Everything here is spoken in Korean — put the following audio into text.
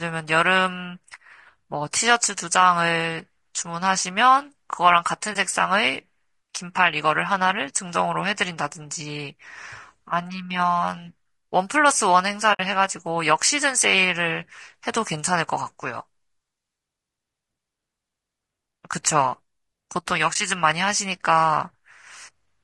들면 여름 뭐 티셔츠 두 장을 주문하시면 그거랑 같은 색상의 긴팔 이거를 하나를 증정으로 해드린다든지 아니면 원 플러스 원 행사를 해가지고 역시즌 세일을 해도 괜찮을 것 같고요. 그쵸? 보통 역시즌 많이 하시니까